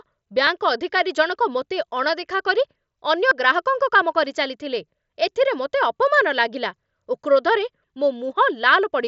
bank ଅଧିକାରୀ ଜଣକ ମୋତେ ଅଣଦେଖା କରି ଅନ୍ୟ ଗ୍ରାହକଙ୍କ କାମ କରିଚାଲିଥିଲେ, ଏଥିରେ ମୋତେ ଅପମାନ ଲାଗିଲା ଓ କ୍ରୋଧରେ ମୋ ମୁହଁ ଲାଲ